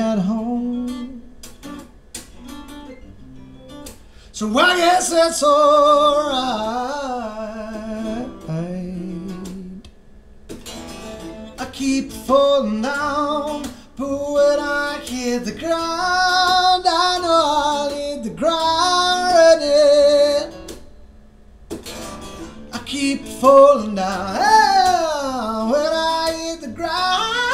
at home. So I guess that's alright. I keep falling down, but when I hit the ground, I know I'll hit the ground running. I keep falling down. Yeah, when I hit the ground,